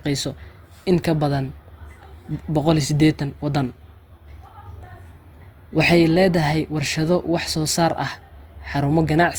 shaqeysa in ka badan 180 waddan. BAT Kenya waxay leedahay warshado wax soo saar ah, xarumo ganacsi,